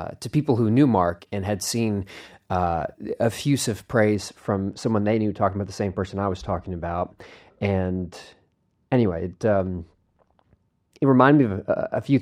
to people who knew Mark and had seen uh, effusive praise from someone they knew talking about the same person I was talking about. And anyway, it, um, it reminded me of a, a few